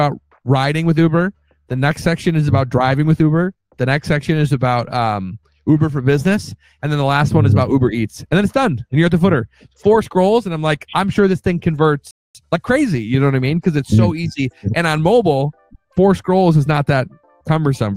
about riding with Uber. The next section is about driving with Uber. The next section is about um, Uber for business. And then the last one is about Uber Eats. And then it's done. And you're at the footer. Four scrolls. And I'm like, I'm sure this thing converts like crazy. You know what I mean? Because it's so easy. And on mobile, four scrolls is not that cumbersome